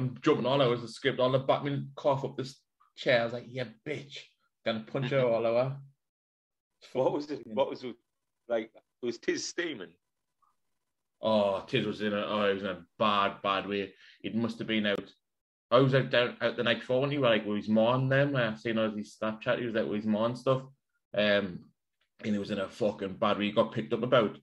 jumping on her was a script on the back, me cough up this chair. I was like, yeah, bitch. Gonna punch her all over. What was it? What was it? Like, it was Tiz steaming. Oh, Tiz was in a, oh, he was in a bad, bad way. It must have been out. I was out down out the night before when he was like with his mom them. I seen all his Snapchat, he was out with his mom stuff. Um and he was in a fucking bad way. He got picked up about